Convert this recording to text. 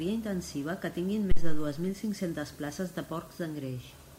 cria intensiva que tinguin més de dues mil cinc-centes places de porcs d'engreix.